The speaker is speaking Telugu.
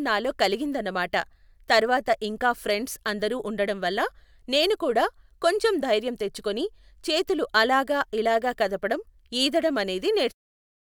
నాలో కలిగిందన్నమాట, తర్వాత ఇంకా ఫ్రెండ్స్ అందరూ ఉండడం వల్ల నేను కూడా కొంచెం ధైర్యం తెచ్చుకొని చేతులు అలాగా ఇలాగా కదపడం ఈదడం అనేది నేర్చుకున్నాను.